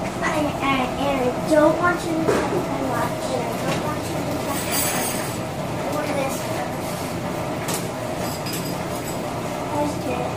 don't want you to watch, and I don't want you to touch my watch. Or this.